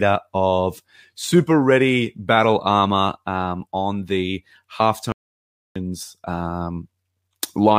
of Super Ready Battle Armor um, on the Halftone Productions um, line